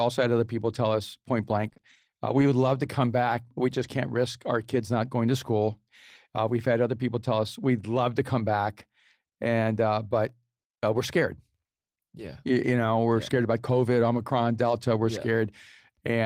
also had other people tell us point blank, uh, we would love to come back. but We just can't risk our kids not going to school. Uh, we've had other people tell us we'd love to come back, and uh, but uh, we're scared. Yeah, you, you know, we're yeah. scared about COVID, Omicron, Delta. We're yeah. scared, and